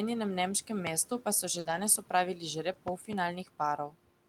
omenjenem nemškem mestu pa so že danes opravili žreb polfinalnih parov.